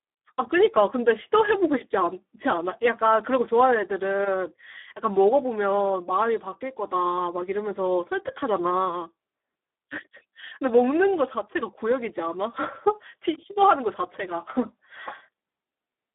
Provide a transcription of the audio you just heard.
아, 그니까. 근데 시도해보고 싶지 않지 않아? 약간 그런 거 좋아하는 애들은 약간 먹어보면 마음이 바뀔 거다. 막 이러면서 설득하잖아. 근데 먹는 거 자체가 고역이지 않아? 시- 시도하는 거 자체가.